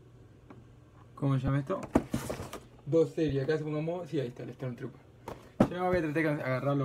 ¿Cómo se llama esto? Dos series, acá supongamos. Sí, ahí está, el Storm Trooper. Yo voy a tratar de agarrar